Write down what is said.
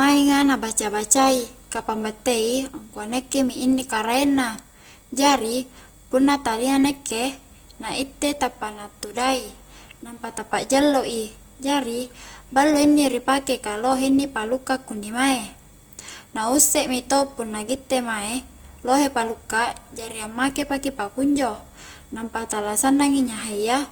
mainga na baca-bacai, ka-ka pambattei, angkua nakke mi inni karaeng na. Jari, punna talia nakke, na itte tappa na tudai, nampa tappa jallo i, jari ballo inni ri pake ka lohe inni palukka kunni mae na usse mi to punna gitte mae, lohe palukka, jari ammake paki pakunjo mainga na baca-bacai, ka-ka pambattei, nampa tala sannang i nyahayya